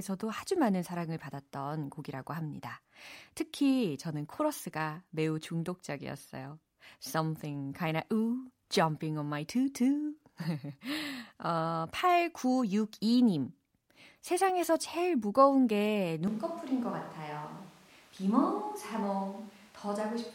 아주 많은 사랑을 받았던 곡이라고 합니다. 특히 저는 코러스가 매우 중독적이었어요. Something kinda ooh, jumping on my tutu. 어, 8962님. 세상에서 제일 무거운 게 눈꺼풀인 것 같아요. 비몽사몽 더 자고 싶은